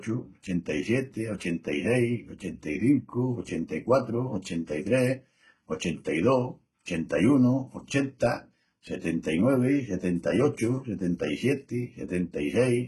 ochenta-i-sieti, ochenta-i-seis, ochenta-i-cincu, ochenta-i-quatru, ochenta-i-tres, ochenta-i-dos, ochenta-i-unu, ochenta, setenta-i-nuevi, setenta-i-ochu, setenta-i-sieti, setenta-i-seis,